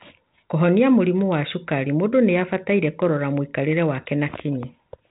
Kũhonia mũrimũ wa cukari mũndu nĩ abatie kũrora mwikarĩre wake na kinyi.